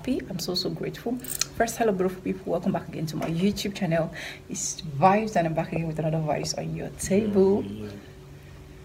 happy. I'm so, so grateful. First, hello beautiful people. Welcome back again to my YouTube channel. It's Vibes and I'm back again with another Vibes on your table.